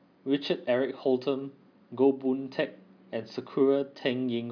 Richard Eric Holttum Goh Boon Teck and Sakura Teng Ying